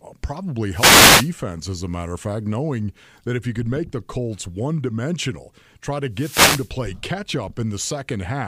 probably help the defense. As a matter of fact, knowing that if you could make the Colts one-dimensional, try to get them to play catch-up in the second half,